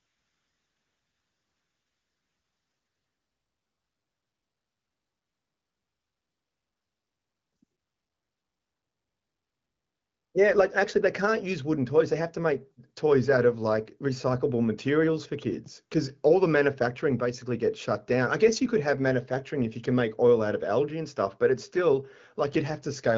Yeah, like actually, they can't use wooden toys. They have to make toys out of like recyclable materials for kids because all the manufacturing basically gets shut down. I guess you could have manufacturing if you can make oil out of algae and stuff, but it's still like you'd have to scale